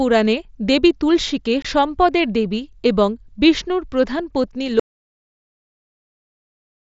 পুরাণে দেবী তুলসীকে সম্পদের দেবী এবং বিষ্ণুর প্রধান পত্নী